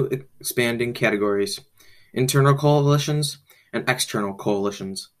expanding categories: internal coalitions and external coalitions.